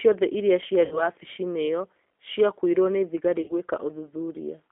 ciothe iria ciarĩ wabici-inĩ ĩyo ciakuirũo nĩ thigari gwĩka ũthũthũria